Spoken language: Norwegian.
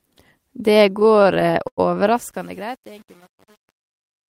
Det går overraskende greit, det er egentlig matematikken som er det vanskeligste.